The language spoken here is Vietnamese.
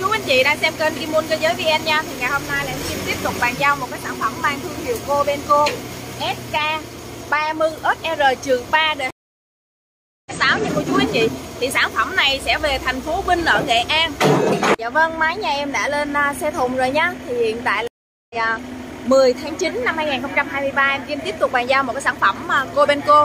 chú anh chị đang xem kênh Kim Moon Cơ Giới VN nha Thì ngày hôm nay là em Kim tiếp tục bàn giao một cái sản phẩm mang thương hiệu cô Benco SK 30 SR-3 đời nha cô chú anh chị thì sản phẩm này sẽ về thành phố Vinh ở Nghệ An Dạ vâng máy nhà em đã lên à, xe thùng rồi nhá thì hiện tại 10 à, tháng 9 năm 2023 em Kim tiếp tục bàn giao một cái sản phẩm Cobenco